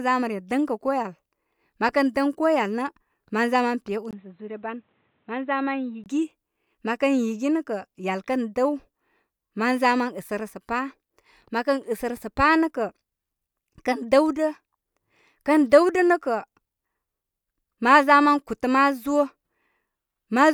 za mə re dəzkə kooyal. Mə kən dəŋ kooyal nə mən za mə pe ilusə' zuure ban. Mə za mə yigi. mə kə yigi nə kə, yal kə dəw mə za mən ɨsərə sə' pa. Mə kən ɨsərə sə pa' nə kə' kən dəwdə. Kən dəwdə nə' kə', ma za ma kutə ma zo. Ma